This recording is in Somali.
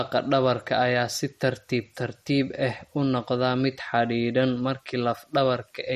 dhabarka ayaa si tartiib tartiib ah u noqda mid xaddidan marka laf dhabarta